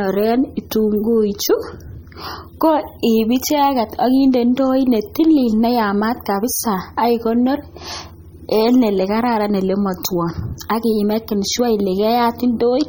kekonoren kitunguichu ko iip icheket ak kinde indoit netilil neyamat kapsa ak kikonore eng ole kararan ole matuon, aki mekan sure ile keyat indoit.